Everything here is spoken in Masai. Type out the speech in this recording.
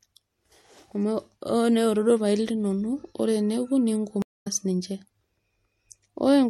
amu o neoto duo irpaek linonok ore eneoku ninkum ang'as ninje. Ore